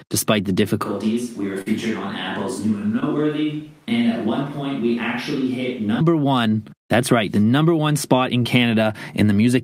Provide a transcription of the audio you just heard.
despite the difficulties. We were featured on Apple's New and Noteworthy. And at one point, we actually hit number one. That's right, the number one spot in Canada in the music